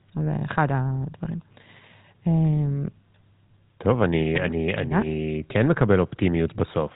זה אחד הדברים. אמ, טוב, אני, כן. אני, אני אה? כן מקבל אופטימיות בסוף.